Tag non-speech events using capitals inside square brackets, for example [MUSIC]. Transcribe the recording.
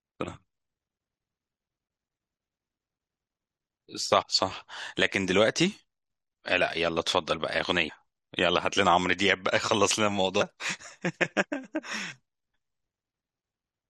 صح صح صح لكن دلوقتي آه لا يلا اتفضل بقى اغنيه يلا هات لنا عمرو دياب بقى [LAUGHS] يخلص لنا الموضوع ده [LAUGHS]